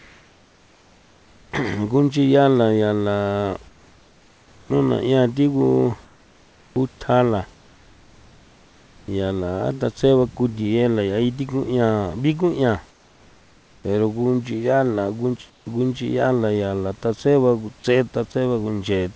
gunchiala la yala mena 'ia thigu jutjala yala a tatse ko thieela ya ithi ku'ian biku'ian pero gunchi a la gunchi gunchi a la yala tatseba guntse tatseba gunchee